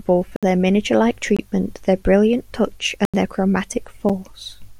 for their miniature-like treatment, their brilliant touch, and their chromatic force.